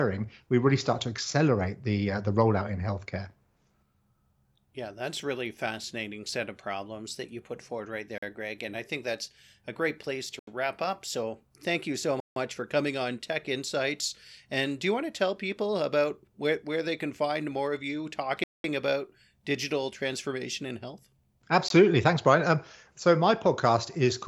We really start to accelerate the uh, the rollout in healthcare. Yeah, that's really fascinating set of problems that you put forward right there, Greg. And I think that's a great place to wrap up. So thank you so much for coming on Tech Insights. And do you want to tell people about where, where they can find more of you talking about digital transformation in health? Absolutely. Thanks, Brian. Um, so, my podcast is